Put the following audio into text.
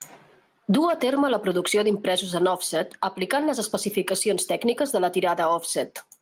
Duu a terme la producció d'impresos en òfset, aplicant les especificacions tècniques de la tirada òfset.